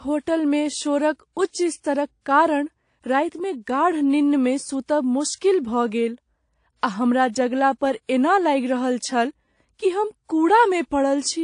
होटलमे शोरक उच्च स्तरक कारण रातिमे गाढ़ निन्नमे सुतब मोश्किल भऽ गेल आ हमरा जगला पर एना लागि रहल छल कि हम कूड़ामे पड़ल छी।